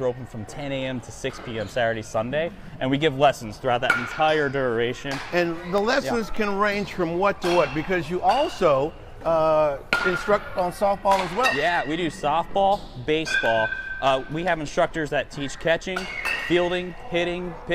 we're open from 10 a.m. to 6 p.m. Saturday, Sunday. And we give lessons throughout that entire duration. And the lessons yeah. can range from what to what because you also uh, instruct on softball as well. Yeah, we do softball, baseball. Uh, we have instructors that teach catching, fielding, hitting,